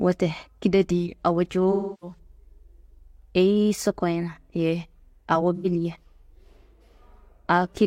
Wote kida di awo jowuro eyiso koyina ye awo billi ye, aa kida